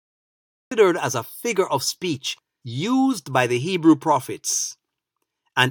considered as a figure of speech used by the Hebrew prophets, and